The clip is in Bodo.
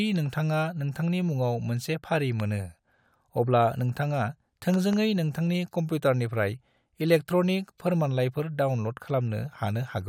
नोंथाङा नोंथांनि मुङाव मोनसे फारि मोनो, अब्ला नोंथाङा थोंजोङै नोंथांनि कंप्यूटरनिफ्राय इलेक्ट्रनिक फोरमानलायफोर डाउनलड खालामनो हानो हागौ।